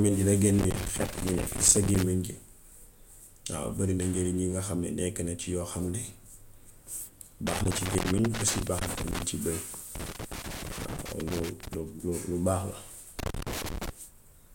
tamit dina génne xet bu nekk ci sa gémmañ gi. Waaw barina njariñ yi nga xam ne nekk na ci yoo xam ne baax na ci gémmañ aussi tam baax na ci bëñ waaw loolu moom lu lu baax la.